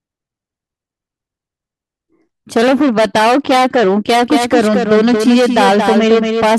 चलो फिर बताओ क्या करूं क्या कुछ करूं दोनों चीजें दाल तो मेरे पास